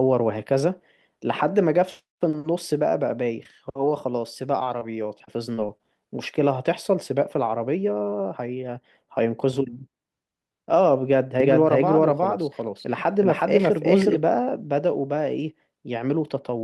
وهكذا لحد ما جه في النص بقى بقى بايخ هو خلاص سباق عربيات حفظناه مشكلة هتحصل سباق في العربية هي... هينقذوا اه بجد هيجروا ورا بعض وخلاص لحد ما في آخر جزء بقى بدأوا بقى ايه يعملوا تطورات